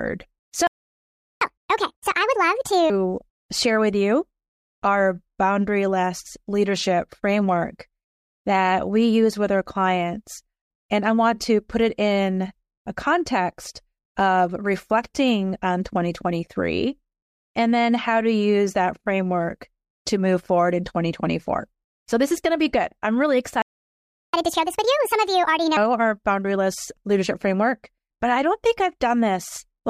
forward. So, okay. So I would love to share with you our boundaryless leadership framework that we use with our clients. And I want to put it in a context of reflecting on 2023 and then how to use that framework to move forward in 2024. So this is going to be good. I'm really excited to share this with you. Some of you already know our boundaryless leadership framework, but I don't think I've done this.